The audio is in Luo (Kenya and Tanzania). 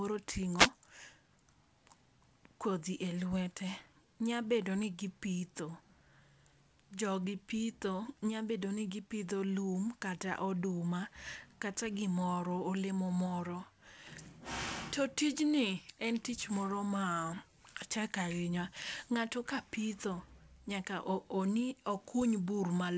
oting'o kodhi e lwete. Nyabedo ni gipitho. Jogi pitho, nyabedo ni gipidho lum kata oduma, kata gimoro, olemo moro. To tijni, en tich moro matek ahinya. Ng'ato ka pitho, nyaka okuny bur